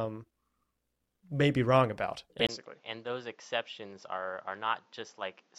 um, may be wrong about basically and, and, those exceptions are are not just like